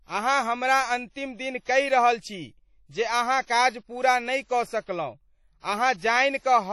अहाँ हमरा अन्तिम दिन कहि रहल छी जे अहाँ काज पूरा नहि कऽ सकलहुँ, अहाँ जानि कऽ